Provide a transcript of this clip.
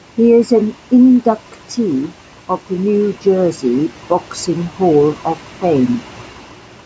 He is an inductee of the New Jersey Boxing Hall of Fame.